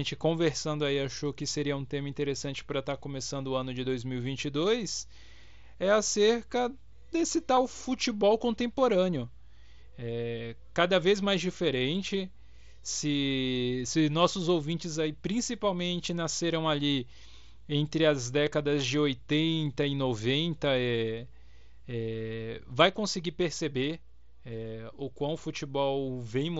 gente conversando aí achou que seria um tema interessante para estar tá começando o ano de 2022 é acerca desse tal futebol contemporâneo. É cada vez mais diferente. Se, se nossos ouvintes aí principalmente nasceram ali entre as décadas de 80 e 90, é, é vai conseguir perceber é, o quão o futebol vem